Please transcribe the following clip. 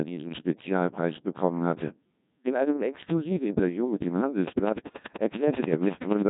diesen Spezialpreis bekommen hatte. In einem Exklusivinterview mit dem Handelsblatt erklärte der Mitgründer